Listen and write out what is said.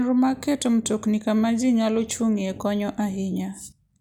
mag keto mtokni kama ji nyalo chung'ie konyo ahinya.